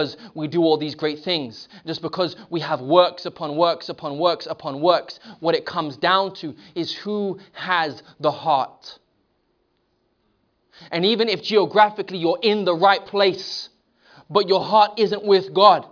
we do all these great things, just because we have works upon works upon works upon works, what it comes down to is who has the heart. And even if geographically you're in the right place, but your heart isn't with God,